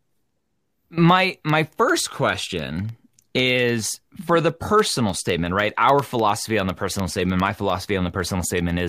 my my first question is for the personal statement, right? Our philosophy on the personal statement, my philosophy on the personal statement is